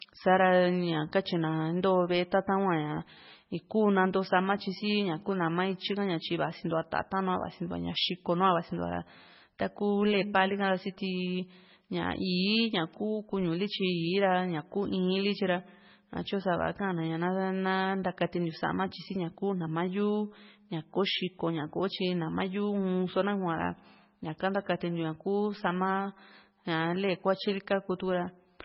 sa´ra ña katyína into ve´e tatán hua iku nanto sama tyi si ñaku nama ítyi ha ña tyi vasintuva tata´n núa vasintuva ña xikó nua vasintuva ra taku lee paali ka ra siti ña i´i ñaku kuñuli tyi i´i ra sa´ra ña kuu in´li tyi ra ñatyú sav kaa´na ña ná ntakententiu sama tyi sí ñaku nama yúu ña kò´o xikó ña kotyí nama yúu uun só nakua´ra ñaka ntakatentiu ñaku sama ñaa lee kuatyili ka´ku tukura